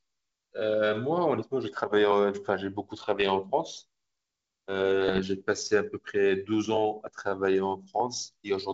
euh, moi, honnêtement, j'ai travaillé, en- enfin, j'ai beaucoup travaillé en France. Euh, j'ai passé à peu près 12 ans à travailler en France et aujourd'hui,